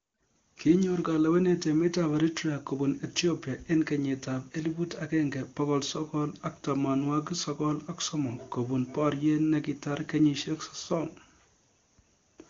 Kinyor kalewenet emet ab Eritrea kopun Ethiopia eng kenyit ab eliput agenge pokol sogol ak tamanwakik sogol ak somok kobun boriet nekitar kenyishek sosom